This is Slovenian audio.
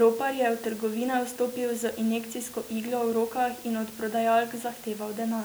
Ropar je v trgovine vstopil z injekcijsko iglo v rokah in od prodajalk zahteval denar.